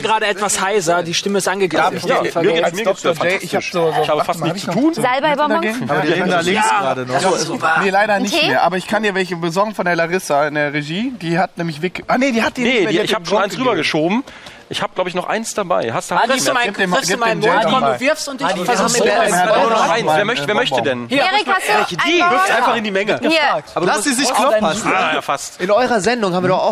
gerade etwas heiser, die Stimme ist angegriffen. Ich habe fast nichts zu tun. Salbei-Bonbons? Aber die hängen da links gerade noch super. Nee, leider nicht Tee? mehr. Aber ich kann dir welche besorgen von der Larissa in der Regie. Die hat nämlich Wick. Ah, nee, die hat die nee, nicht mehr. ich habe schon eins rübergeschoben. Ich habe, glaube ich, noch eins dabei. Hast du ah, eins? Mein, gib dem, gib meinen Mund, komm, du wirfst und ich ah, versuche mir noch eins. Wer möchte, wer möchte denn? Erik, hast du Die wirft einfach in die Menge. Aber Lass sie sich kloppen. Ah, ja, fast. In eurer Sendung haben wir doch